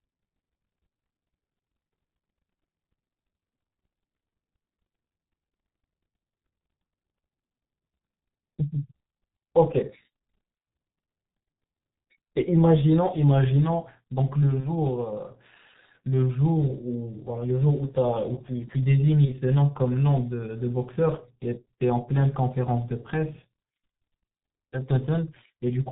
OK. Et imaginons, imaginons donc le jour euh, le jour où voilà, le jour où, t'as- où tu, tu désignes ce nom comme nom de, de boxeur et tu es en pleine conférence de presse Dun, Et du coup,